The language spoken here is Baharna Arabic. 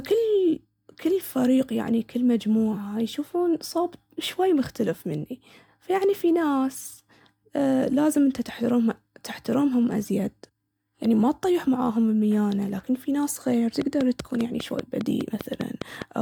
فكل- كل فريق يعني، كل مجموعة يشوفون صوب شوي مختلف مني. يعني في ناس أ- لازم انته تحترمها- تحترمهم أزيد، يعني ما تطيح معاهم الميانة. لكن في ناس غير تقدر تكون شوي بذيء مثلاً،